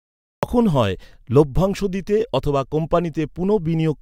মুনাফা তখন হয় লভ্যাংশ দিতে অথবা কোম্পানিতে পুনঃবিনিয়োগ